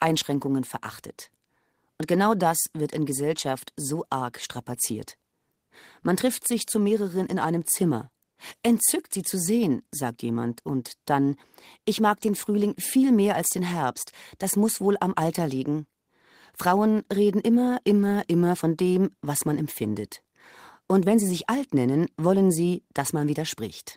Einschränkungen verachtet. Und genau das wird in Gesellschaft so arg strapaziert. Man trifft sich zu mehreren in einem Zimmer, Entzückt sie zu sehen, sagt jemand, und dann Ich mag den Frühling viel mehr als den Herbst, das muss wohl am Alter liegen. Frauen reden immer, immer, immer von dem, was man empfindet. Und wenn sie sich alt nennen, wollen sie, dass man widerspricht.